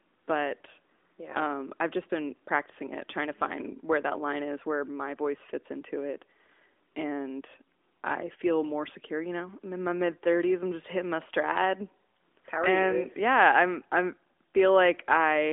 But yeah. Um, I've just been practicing it, trying to find where that line is, where my voice fits into it. And I feel more secure, you know. I'm in my mid 30s, I'm just hitting my stride. Power and years. yeah, I'm I'm feel like I